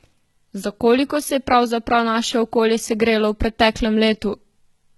Za koliko se je pravzaprav naše okolje segrelo v preteklem letu?